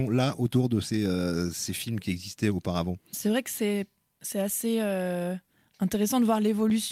autour de euh, ces, films qui existaient auparavant C'est vrai que c'est, c'est assez intéressant de voir l'évolution